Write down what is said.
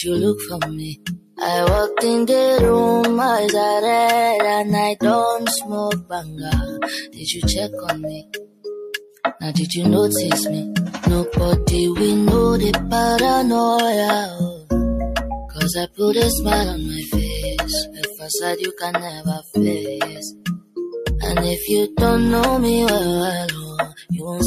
you look for me? I walked in the room, eyes are red And I don't smoke banger Did you check on me? Now did you notice me? Nobody we know the paranoia Cause I put a smile on my face If I said you can never fail if you don't know me well at all You won't